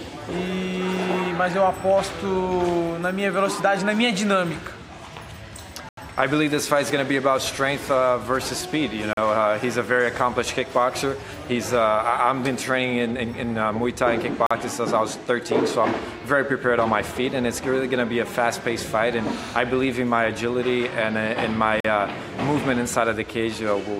E, mas eu aposto na minha velocidade, na minha dinâmica. I believe this fight is going to be about strength uh, versus speed. You know, uh, he's a very accomplished kickboxer. He's uh, I've been training in, in, in uh, Muay Thai and kickboxing since I was 13, so I'm very prepared on my feet, and it's really going to be a fast-paced fight. And I believe in my agility and uh, in my uh, movement inside of the cage will